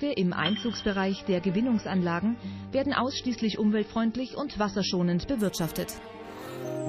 im Einzugsbereich der Gewinnungsanlagen werden ausschließlich umweltfreundlich und wasserschonend bewirtschaftet.